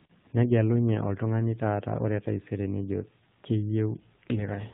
negelunyi oltungani taata ore taisere nejo keyieu likai